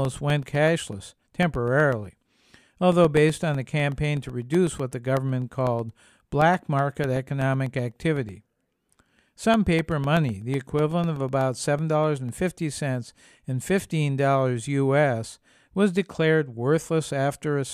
went cashless temporarily, although based on a campaign to reduce what the government called black market economic activity. Some paper money, the equivalent of about $7.50 and $15 US, was declared worthless after a